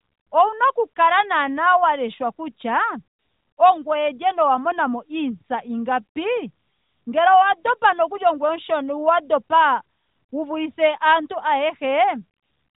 ouna naana oku kala wa leshwa kutya ongweye lye nowa monamo iitsa ingapi. Ngele owa ndopa nokuli ongweye omushona wa ndopa wu vulithe aantu ayehe.